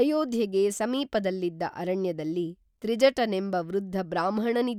ಅಯೋಧ್ಯೆಗೆ ಸಮೀಪದಲ್ಲಿದ್ದ ಅರಣ್ಯದಲ್ಲಿ ತ್ರಿಜಟನೆಂಬ ವೃದ್ಧ ಬ್ರಾಹ್ಮಣನಿದ್ದನು